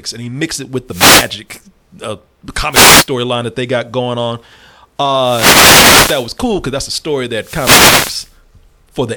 and he mixed it with the magic uh, comic book storyline that they got going on. Uh, I thought that that was cool because that's a story that kind of works for the